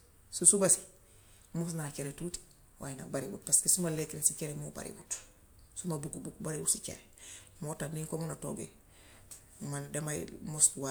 si suba si mos naa cere tuuti waaye nag bariwul paska suma lekke si cere moo bariwut. Suma bugg-bugg bariwul si cere moo tax niè ko man a togge man damay mus